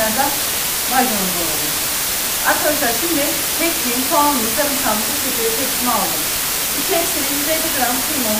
miktarda maydanoz doğradım. Arkadaşlar şimdi çektiğim soğanımı, sarımsağımı bu şekilde tepsime aldım. İçerisine 150 gram kıymamı